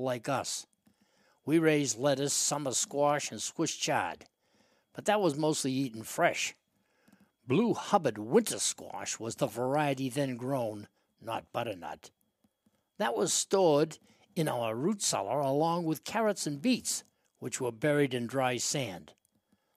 like us. We raised lettuce, summer squash, and Swiss chard, but that was mostly eaten fresh. Blue Hubbard winter squash was the variety then grown, not butternut. That was stored in our root cellar along with carrots and beets, which were buried in dry sand.